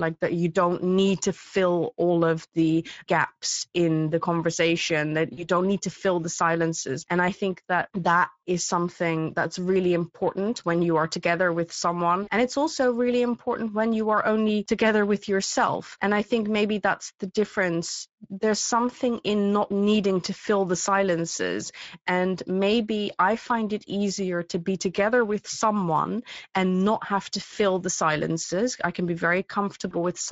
like that you don't need to fill all of the gaps in the conversation that don't need to fill the silences and i think that that is something that's really important when you are together with someone and it's also really important when you are only together with yourself and i think maybe that's the difference there's something in not needing to fill the silences. And maybe I find it easier to be together with someone and not have to fill the silences. I can be very comfortable with